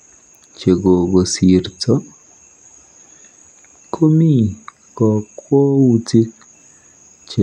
chekokosirto komii kokwautik